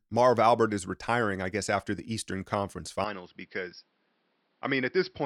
Marv Albert is retiring, I guess, after the Eastern Conference finals, because I mean, at this point,